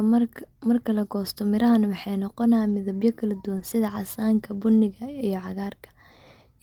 marki lagosta mirahana waxay noqonayan midabya kala duban sida casanka buniga iyo cagaarka